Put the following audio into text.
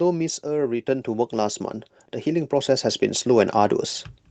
miss er returned to work last month the healing process has been slow and arduous